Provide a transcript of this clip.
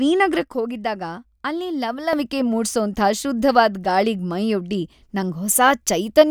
ಶ್ರೀನಗರಕ್ ಹೋಗಿದ್ದಾಗ ಅಲ್ಲಿ ಲವಲವಿಕೆ ಮೂಡ್ಸೋಂಥ ಶುದ್ಧವಾದ್ ಗಾಳಿಗ್ ಮೈಯೊಡ್ಡಿ ನಂಗ್‌ ಹೊಸ ಚೈತನ್ಯ